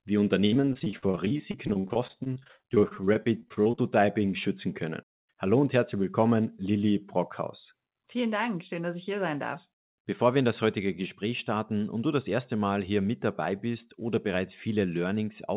wie Unternehmen sich vor Risiken und Kosten durch Rapid Prototyping schützen können. Hallo und herzlich willkommen, Lilly Brockhaus. Vielen Dank, schön, dass ich hier sein darf. Bevor wir in das heutige Gespräch starten und du das erste Mal hier mit dabei bist oder bereits viele Learnings